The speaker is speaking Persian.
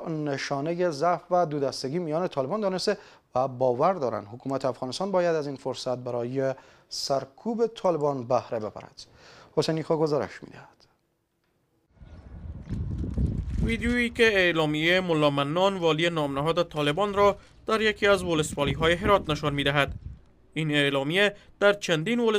نشانه ضعف و دودستگی میان طالبان دانسته و باور دارند حکومت افغانستان باید از این فرصت برای سرکوب طالبان بهره ببرد حسینی گزارش میدهد ویدیویی که اعلامیه ملا منان والی نامنهاد طالبان را در یکی از ولسوالی های هرات نشان می دهد. این اعلامیه در چندین